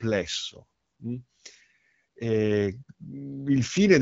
complesso. Mh? Mm? Mm, il fine